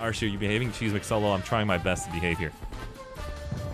Arshee, you behaving? Cheese McSolo, I'm trying my best to behave here.